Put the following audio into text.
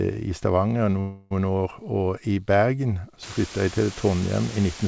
i Stavanger noen år og i Bergen, så flytta jeg til Trondhjem i nitten syttifem.